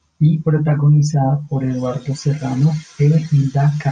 y protagonizada por Eduardo Serrano e Hilda Carrero.